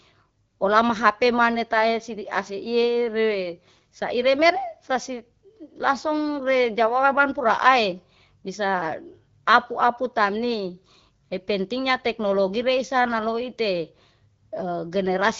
olama hape maneh taesi diasihie re saire mere sasi langsung rejawaban puraae. Bisa apu-apu tamni epentingnya teknologi reihsa naloite e generasi